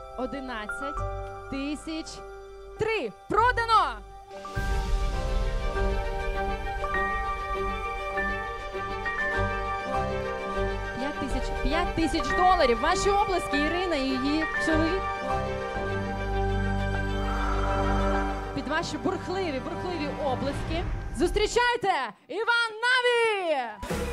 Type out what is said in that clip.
11 тисяч три. Продано! П'ять тисяч доларів. Ваші обласки Ірина і її чоловік ваші бурхливі, бурхливі облиски. Зустрічайте Іван Наві!